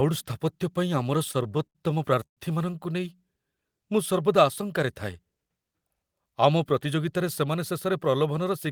ସ୍ଥାପତ୍ୟ ପାଇଁ ଆମର ସର୍ବୋତ୍ତମ ପ୍ରାର୍ଥୀମାନଙ୍କୁ ନେଇ ମୁଁ ସର୍ବଦା ଆଶଙ୍କାରେ ଥାଏ। ଆମ ପ୍ରତିଯୋଗିତାରେ ସେମାନେ ଶେଷରେ ପ୍ରଲୋଭନର